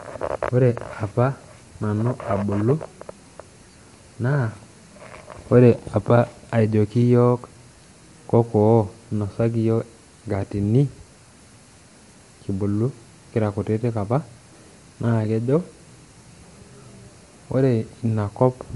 Ore apa nanu abulu naa ore apa ejoki iyiok kokoo inosaki iyiok enkatini kibulu kira kutitik apa naa kejo ore inakop